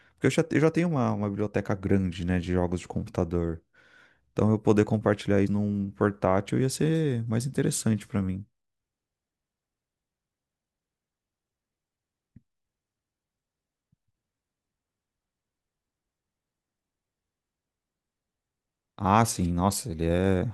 Porque eu já, eu já tenho uma, uma biblioteca grande, né, de jogos de computador. Então, eu poder compartilhar isso num portátil ia ser mais interessante pra mim. Ah, sim, nossa, ele é